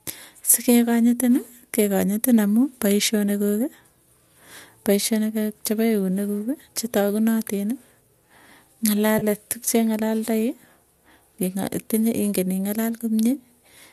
Sikekanyitini kekanyitin amuu paisyonik kuuki paisyonik kuuk chepo eunek kuuk, chetagunatini ng'alalet tukcheng'alalndai ingen ing'alal komie.